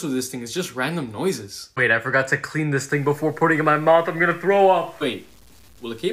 with this thing, it's just random noises. Wait, I forgot to clean this thing before putting it in my mouth, I'm gonna throw up! Wait, will the capo